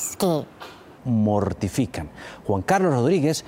que mortifican. Juan Carlos Rodríguez